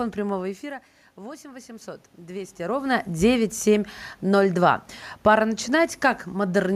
прямого эфира 8 800 200 ровно 9702. Пора начинать. Как